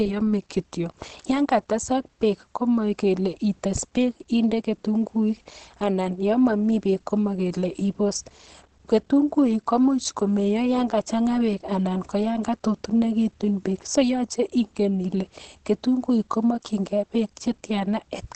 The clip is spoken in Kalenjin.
chechang nea